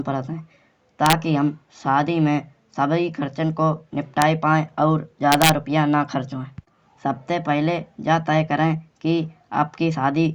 परत है। ताकि हम शादी में सभी खर्चन को निपटाई पाए। और ज्यादा रुपया न खर्च होये। सबते पहिले या तै कराये कि आपकी शादी